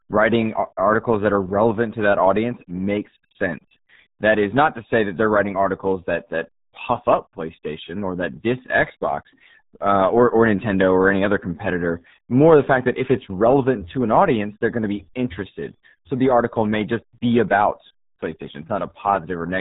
writing articles that are relevant to that audience makes sense. That is not to say that they're writing articles that that puff up PlayStation or that diss Xbox, uh, or, or Nintendo or any other competitor. More the fact that if it's relevant to an audience, they're going to be interested. So the article may just be about PlayStation. It's not a positive or